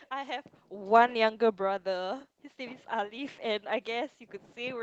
I have one younger brother his name is Alif and I guess you could say we're